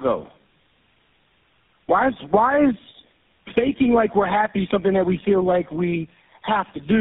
though? Why is, why is faking like we're happy something that we feel like we have to do?